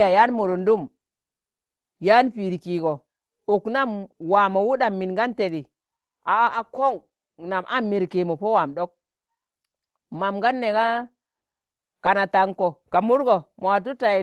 yaan mudundum, yaan pịid kịigo, uk nạm waamo wuɗam min gan tedi a- a kon nam an mir kiimu po waam ɗok, mam kan nega, kana tanko ka mudgo, mo watu tayingo